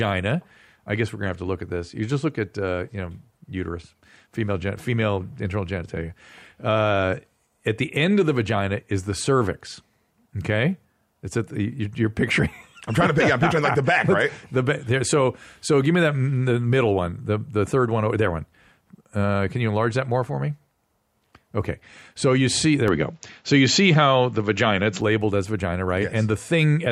vagina, I guess we're gonna have to look at this. You just look at uh, you know uterus, female gen- female internal genitalia. Uh, at the end of the vagina is the cervix. Okay. It's at the, you're, picturing. I'm trying to pick. I'm picturing like the back, right? the ba- there, so so give me that m- the middle one, the the third one over oh, there one. Uh, can you enlarge that more for me? Okay, so you see, there we go. So you see how the vagina, it's labeled as vagina, right? Yes. And the thing at